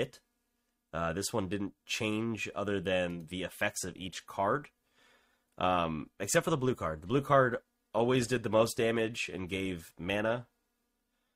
kit. Uh, this one didn't change other than the effects of each card, um, except for the blue card. The blue card always did the most damage and gave mana